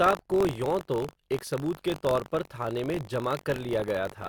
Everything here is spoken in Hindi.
किताब को, यों तो, एक सबूत के तौर पर थाने में जमा कर लिया गया था